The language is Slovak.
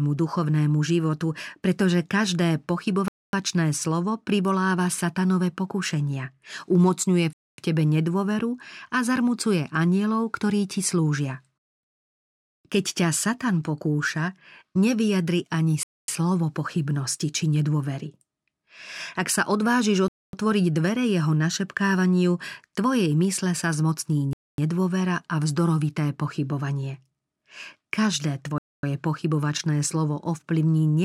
duchovnému životu, pretože každé pochybovačné slovo privoláva satanové pokušenia, umocňuje v tebe nedôveru a zarmucuje anielov, ktorí ti slúžia. Keď ťa Satan pokúša, nevyjadri ani slovo pochybnosti či nedôvery. Ak sa odvážiš otvoriť dvere jeho našepkávaniu, tvojej mysle sa zmocní nedôvera a vzdorovité pochybovanie. Každé tvoje pochybovačné slovo ovplyvní